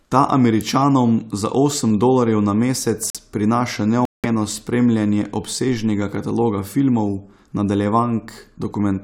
Ta Američanom za osem dolarjev na mesec prinaša neomejeno spremljanje obsežnega kataloga filmov, nadaljevank,